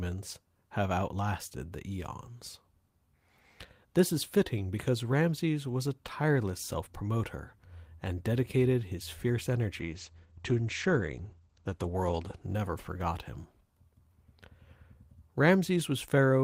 monuments have outlasted the eons. This is fitting because Ramses was a tireless self promoter and dedicated his fierce energies to ensuring that the world never forgot him. Ramses was pharaoh